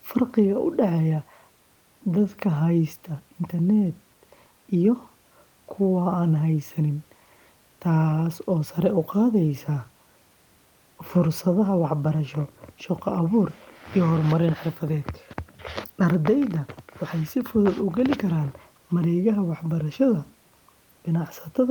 dhexeeya dadka haysta internet iyo kuwa aan haysan, taasoo sare u qaadaysa fursadaha waxbarasho, shaqo-abuur, iyo horumarin xirfadeed. Ardayda waxay si fudud u geli karaan mareegaha waxbarashada, ganacsatada